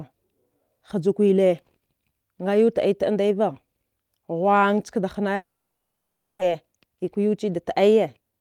inja kwile, aga yu de taɗe wi taɗa ndiye va qogh ska da hernya kurta tkwa yu che da taɗa waya